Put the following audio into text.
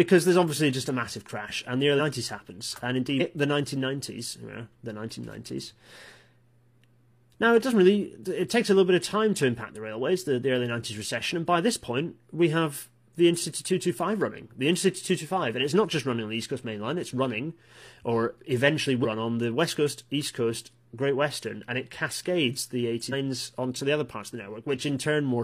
because there's obviously just a massive crash, and the early 90s happens. And indeed, hit the 1990s, you know, the 1990s. Now, it doesn't really, it takes a little bit of time to impact the railways, the, the early 90s recession, and by this point, we have the Intercity 225 running. The Intercity 225, and it's not just running on the East Coast Main Line, it's running, or eventually run on the West Coast, East Coast, Great Western, and it cascades the 89s onto the other parts of the network, which in turn more